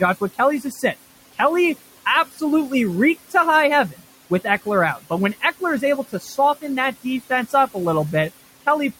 Joshua Kelly's a sit. Kelly absolutely reeked to high heaven with Ekeler out. But when Ekeler is able to soften that defense up a little bit, Kelly